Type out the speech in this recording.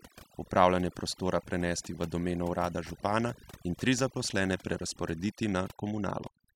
upravljanje prostora prenesti v domeno urada župana in tri zaposlene prerazporediti na Komunalo.